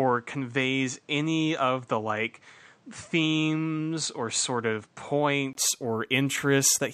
or conveys any of the like themes or sort of points or interests that